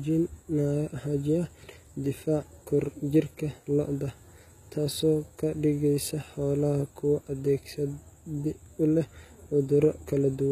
hagajiya difac kordin jirka lo'da taaso kadhigeysa xoolaha kuwo adeegsi uleh cuduuro kala duban,